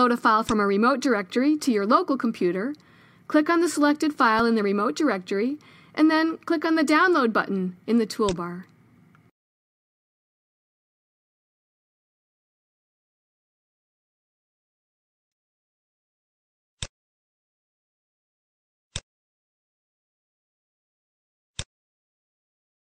a file from a remote directory to your local computer, click on the selected file in the remote directory, and then click on the Download button in the toolbar.